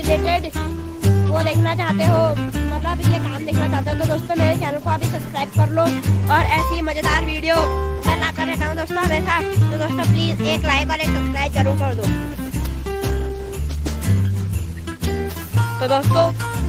related वो देखना चाहते हो मतलब ये काम देखना चाहते हो तो दोस्तों मेरे चैनल को अभी सब्सक्राइब कर लो और ऐसी मज़ेदार वीडियो मैं लाता रहता हूँ दोस्तों हमेशा तो दोस्तों प्लीज़ एक लाइक और एक सब्सक्राइब जरूर कर दो तो दोस्तों